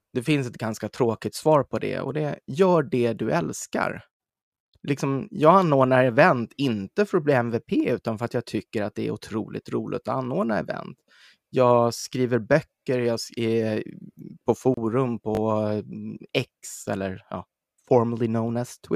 det finns ett ganska tråkigt svar på det och det är, gör det du älskar. Liksom, jag anordnar event, inte för att bli MVP, utan för att jag tycker att det är otroligt roligt att anordna event. Jag skriver böcker, jag är eh, på forum på mm, X, eller ja, formerly known as